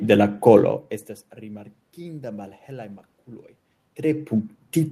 de la kolo estas rimarkindaj malhelaj makuloj tre punktitaj